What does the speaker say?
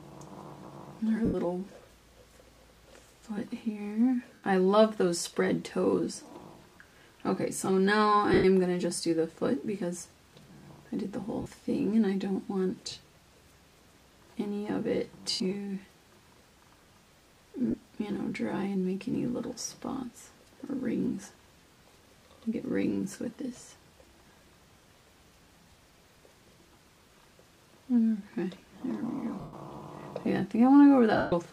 her little foot here. I love those spread toes. Okay, so now I am going to just do the foot because I did the whole thing and I don't want any of it to, you know, dry and make any little spots or rings. get rings with this. Okay, there we go. Yeah, I think I want to go over that little